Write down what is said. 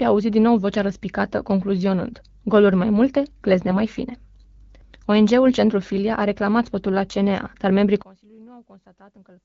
auzit din nou vocea răspicată, concluzionând, goluri mai multe, glezne mai fine. ONG-ul Centru Filia a reclamat spotul la CNA, dar membrii Consiliului nu au constatat încălcări